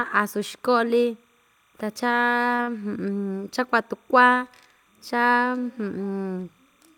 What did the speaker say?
azu xikoꞌli ta chaa cha kuaꞌa tukuaa chaa